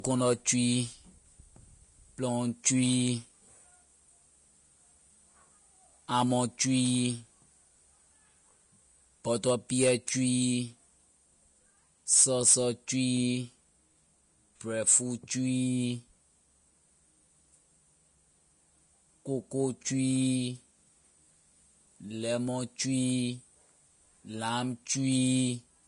coconut tree plum tree armor tree butter pea tree sursur tree breadfruit tree cocoa tree lemon tree lime tree